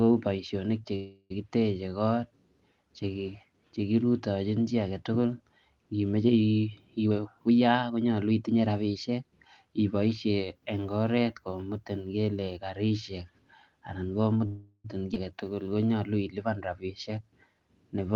kou boisonik che kiteje kot, che ki, che kirutochin chiy age tugul. Ngimeche iwe uyaa, konyolu itinye rabisiek. Iboisie eng oret komutin ngele garishek anan komutin kiy age tugul konyolu ilipan rabisiek. Nebo